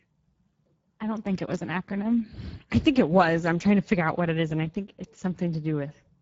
I don't think it was an acronym. I think it was. I'm trying to figure out what it is, and I think it's something to do with